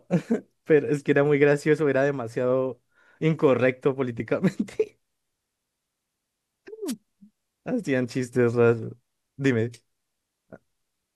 Pero es que era muy gracioso, era demasiado incorrecto políticamente. Hacían chistes raros. Dime,